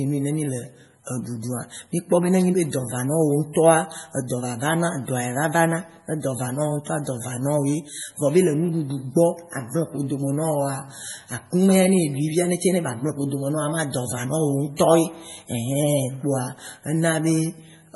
nu yi ne mì le eɖuɖua. Mì kpɔ be, ne nyi be edɔ va na wò ŋtɔa, edɔ va vana, ne dɔ va na wo ŋtɔa, dɔ va na wo ye. Vɔ be le nuɖuɖu gbɔ agble ƒodome nɔ woa, akume ne ɖui via ne ce ba gblĩ ƒodome newòa, kema dɔ va na wò ŋtɔ ye. Einhĩ, ena be